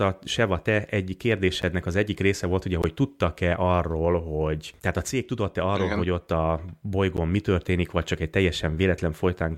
a Seva, te egyik kérdésednek az egyik része volt, ugye, hogy tudtak-e arról, hogy, tehát a cég tudott-e arról, Igen. hogy ott a bolygón mi történik, vagy csak egy teljesen véletlen folytán